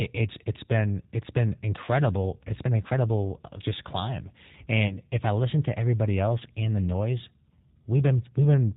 it, it's it's been it's been incredible. It's been incredible just climb. And if I listen to everybody else and the noise, we've been we've been